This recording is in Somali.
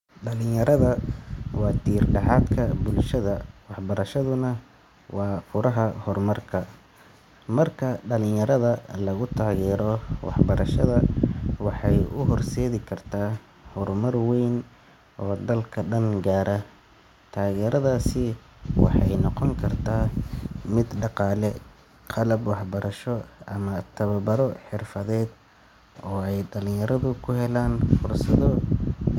Dhalinyarada waa tiir-dhexaadka bulshada, waxbarashaduna waa furaha horumarka. Marka dhalinyarada lagu taageero waxbarashada, waxay u horseedi kartaa horumar weyn oo dalka dhan gaara. Taageeradaasi waxay noqon kartaa mid dhaqaale, qalab waxbarasho, ama tababaro xirfadeed oo ay dhalinyaradu ku helaan fursado